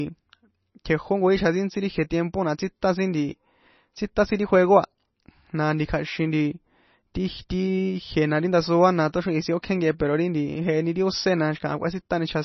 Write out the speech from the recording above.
tjejó nkojín xjan ntsíntsí ri ijie tiempo na tsítan sin nti tsítan sin ri juego a na nti kja̱xin nti ti ti jiena ri ndasoa na tóxrihi̱n sin ókje nkehe pero ri nti jeheni ri ósé na xi̱kaha kꞌuétsitani